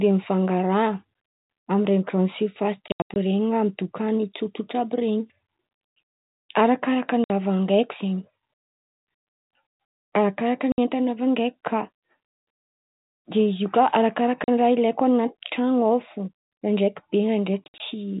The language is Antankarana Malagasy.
mivanga raha amiren̈y grandy sirifasy jiàby ren̈y na amin̈'ny dokany tsotsotra àby ren̈y. Arakaraka ny raha vangaiko zen̈y de arakaraka entan̈a vangaiko kà de zio kà arakaraka ny raha ilaiko an̈aty an-tran̈o ao fo ndraiky be ndraiky tsy